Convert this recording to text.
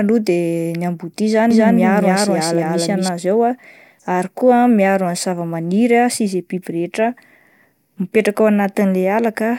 aloha de ny ambodia zany miaro izay ala misy an'azy ao ah ary koa miaro ny zavamaniry sy ny biby rehetra mipetraka ao anatin'ilay ala ka